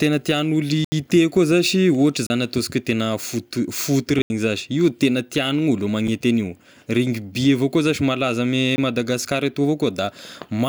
tegna tian'ny olo hite koa zashy, ohatry zagny ataonsika hoe tegna foo- footy regny zashy, io tegna tian'ny gn'olo magnety any io, rugby avao koa zashy malaza ame Madagasikara etoa avao koa da